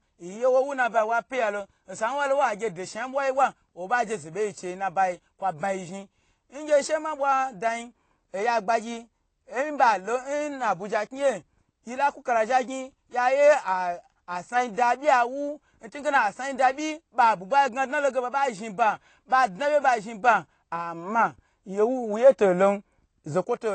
yiye wo wuna bayi wa pyi ya lo osa wa lo wa gye do sha n bwa yi bwa wo ba je ze be yi chei nnabayi kwa bma yi zhni. nge she ma bwa da yon oyan gbagyi nba lo nabja gyi ye yila kuka la zha gyi yaye asnayi da byi awu ntigena asna yi da byi ba bu gba gna dna loge ba ba zhni ba ba dna wye ba zhi ba ama, ye wu wu ye to lon zokwo to